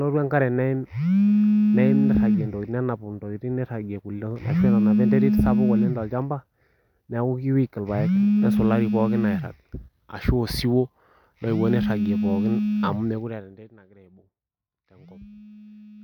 nelotu enkare neim niragie nenap intokitin nirragie kulie, ashu etanapa enterit sapuk tolchamba. Neeku ke weak irpaek nesulari pookin airag. Ashu osiwuo ooyewuo nirragie pookin amu mekure eeta enterit nakira aibung tenkop,